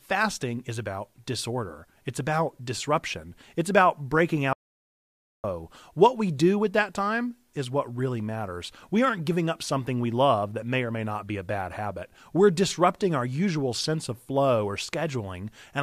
fasting is about disorder. It's about disruption. It's about breaking out quo. What we do with that time is what really matters. We aren't giving up something we love that may or may not be a bad habit. We're disrupting our usual sense of flow or scheduling and